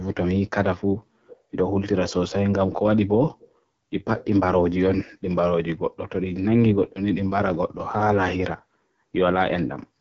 moƴƴi mo waawan jawdi rewɓe.